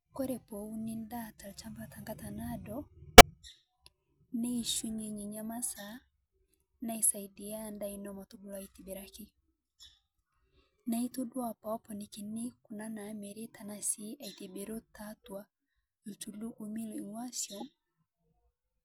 kore poo uuni ndaa to lchambaa te nkaata nadoo, nieshunye nenia masaa naisaidia ndaa metobuluu aitibiraki. Naa etodua poo oponikinii kuna namiiri tana sii aitubiruu te atua aitulukumii naing'ua soum